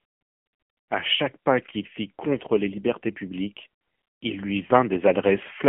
À chaque pas qu'il fit contre les libertés publiques, il lui vint des adresses